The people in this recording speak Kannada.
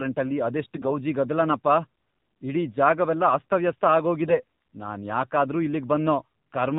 ರೆಸ್ಟೋರೆಂಟಲ್ಲಿ ಅದೆಷ್ಟ್ ಗೌಜಿ ಗದ್ದಲನಪ.. ಇಡೀ ಜಾಗವೆಲ್ಲ ಅಸ್ತವ್ಯಸ್ತ ಆಗೋಗಿದೆ, ನಾನ್ ಯಾಕಾದ್ರೂ ಇಲ್ಲಿಗ್ ಬಂದ್ನೋ.. ಕರ್ಮ,